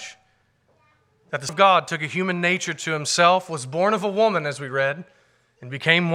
that the of God took a human nature to himself, was born of a woman, as we read, and became